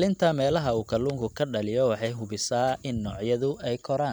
Ilaalinta meelaha uu kalluunku ka dhaliyo waxay hubisaa in noocyada ay koraan.